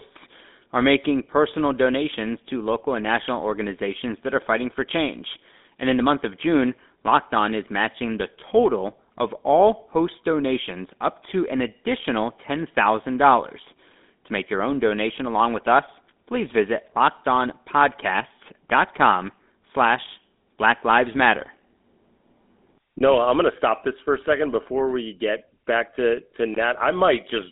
are making personal donations to local and national organizations that are fighting for change. And in the month of June, Locked On is matching the total of all host donations up to an additional $10,000. To make your own donation along with us, please visit lockedonpodcasts.com slash Black Lives Matter. No, I'm going to stop this for a second before we get back to, to Nat. I might just